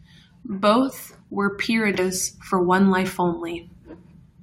Both were peerages for one life only.